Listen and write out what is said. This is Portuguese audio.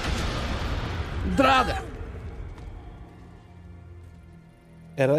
Droga! Ela é